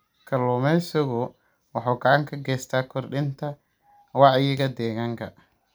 Kalluumeysigu wuxuu gacan ka geystaa kordhinta wacyiga deegaanka.